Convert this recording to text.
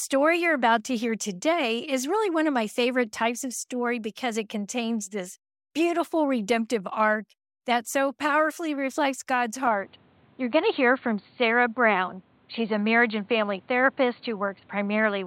story you're about to hear today is really one of my favorite types of story because it contains this beautiful redemptive arc that so powerfully reflects God's heart. You're going to hear from Sara Brown, She's a marriage and family therapist who works primarily